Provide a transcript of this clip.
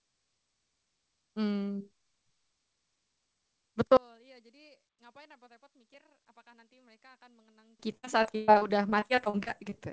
Hmm, betul, iya jadi ngapain repot-repot mikir apakah nanti mereka akan mengenang kita saat kita udah mati atau enggak gitu.